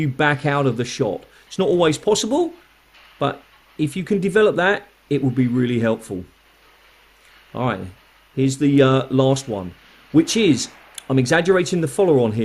you back out of the shot. It's not always possible, but if you can develop that, it will be really helpful. All right, here's the uh, last one, which is I'm exaggerating the follow on here,